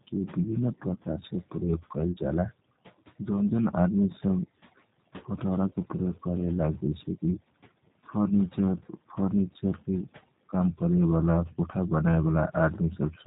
विभिनन प्रकार छे प्रयोग कयलजाले जौन जौन आदमी सब हतौरा के प्रयोग करेला जैसे की फर्नीचर में काम करेवाला सब कोठा बनाएबाला आदमी